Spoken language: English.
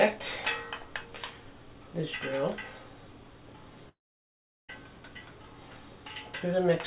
connect this drill to the